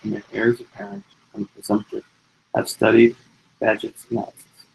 and their heirs apparent and presumptive have studied Bagehot's analysis.